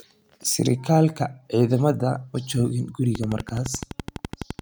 Sargaalka ciidamada ma joogin guriga markaas.